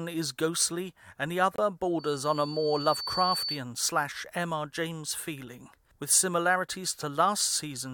is ghostly, and the other borders on a more Lovecraftian slash M.R. James feeling, with similarities to last season's